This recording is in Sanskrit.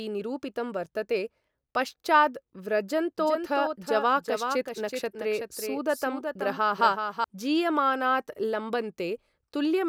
निरूपितं वर्तते पश्चाद्व्रजन्तोथ जवा कश्चित् नक्षत्रे सुदतं ग्रहाः जीयमानात् लम्बन्ते तुल्यमेव